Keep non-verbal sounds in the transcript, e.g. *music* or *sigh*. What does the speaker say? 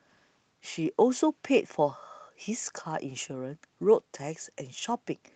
she also paid for *noise* his car insurance road tax and shopping